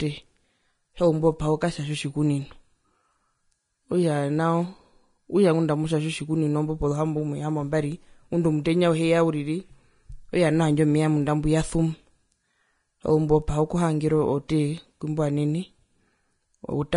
wotee, tjiwazumbo paha okukatjatja otjikunino, okutja nao okutja ngunda amotjatja otjikunino iumbo pozohamboumwe pozohambombari ngunda omutenya auhiyeya uriri okutja handje omeya munda mbwi yasuma hambo opaha okuhanga otee kwimbo vanene otara